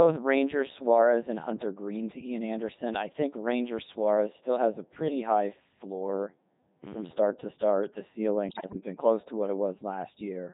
both Ranger Suarez and Hunter Greene to Ian Anderson. I think Ranger Suarez still has a pretty high floor mm-hmm. from start to start. The ceiling hasn't been close to what it was last year.